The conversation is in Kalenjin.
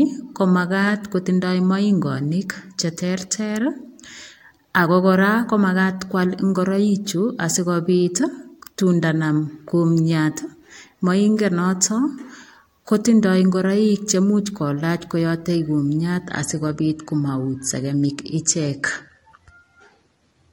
komakat kotindoi moingonik cheterter ako kora komakat koal ngoroik chu asikopit tun ndanam kumyat moingonotok kotindoi ngoroik chemuch kolach koyotei kumyat asikopit komaut segemik ichek.